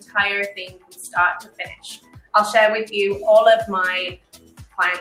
entire thing from start to finish. I'll share with you all of my client